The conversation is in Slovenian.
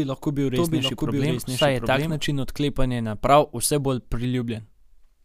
To bi lahko bil resnejši problem, saj je tak način odklepanja naprav vse bolj priljubljen.